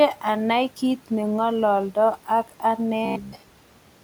anai kiit ne ng'olondoi ak anende